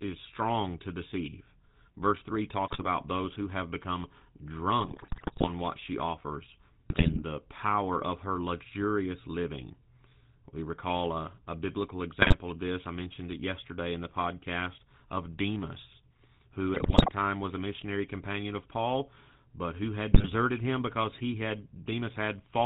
is strong to deceive. Verse 3 talks about those who have become drunk on what she offers and the power of her luxurious living. We recall a, a biblical example of this. I mentioned it yesterday in the podcast of Demas, who at one time was a missionary companion of Paul, but who had deserted him because he had Demas had